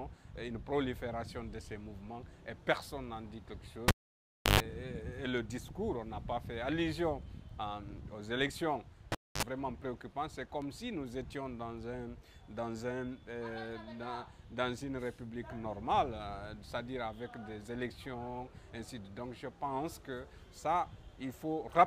une prolifération de ces mouvements et personne n'en dit quelque chose. Et, le discours, on n'a pas fait allusion euh, aux élections. vraiment préoccupant. C'est comme si nous étions dans, un, dans, euh, une république normale, c'est-à-dire avec des élections, ainsi de Donc je pense que ça, il faut